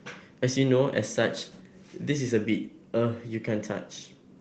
as you know as such this is a beat you can't touch